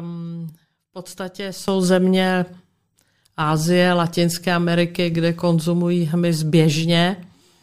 V podstatě jsou země Ázie, Latinské Ameriky, kde konzumují hmyz běžně,